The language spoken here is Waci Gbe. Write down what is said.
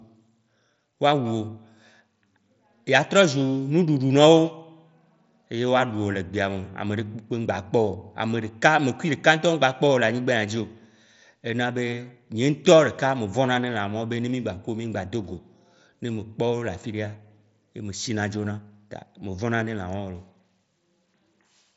Woa wuwò, ya trɔzu nuɖuɖu nɔwo eye woaɖu wò le gbeame, ameɖeke mgbaya kpɔwo, ameɖeka, ame kuiɖeka ntɔ mgbaya kpɔwò le anyigna ya dzi o. Ena be nye ŋtɔ ɖeka me vɔ̃na ne lã mɔwo be ne mi gbakuwo mi ŋgba dogo o. Ne me kpɔ wo le afiɖea, ɖe mesina dzona. Ta me vɔ̃na ne lã mawo loo.